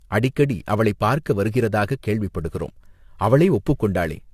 அடிக்கடி அவளைப் பார்க்க வருகிறதாகக் கேள்விப்படுகிறோம் அவளே ஒப்புக்கொண்டாளே